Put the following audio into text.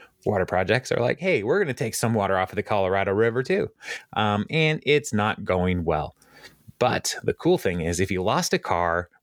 water projects are like, hey, we're going to take some water off of the Colorado River too, um, and it's not going well. But the cool thing is, if you lost a car